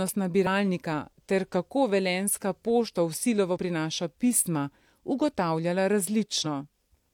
nabiralnika ter kako velenjska pošta v Silovo prinaša pisma, ugotavljala različno.